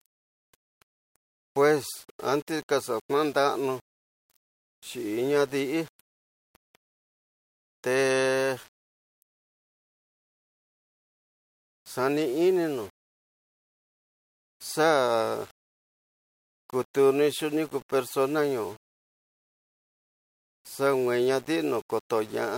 Pues antes ka xa ñanu dosanu xirin kadiste xanininu xa kutunu ni xo persona ñu naadi, na kolonana